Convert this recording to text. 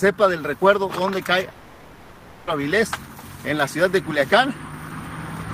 sepa del recuerdo donde cae Avilés en la ciudad de Culiacán